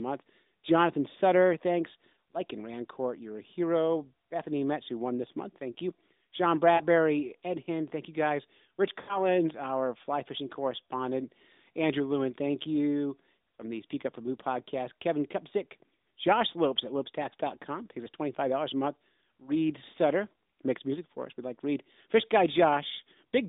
month. Jonathan Sutter, thanks. Like in Rancourt, you're a hero. Bethany Metts, who won this month, thank you. Sean Bradbury, Ed Hind, thank you guys. Rich Collins, our fly fishing correspondent. Andrew Lewin, thank you from the Speak Up for Blue podcast. Kevin Kupsick, Josh Lopes at lopestax.com pays us $25 a month. Reed Sutter makes music for us. We like Reed. Fish Guy Josh, Big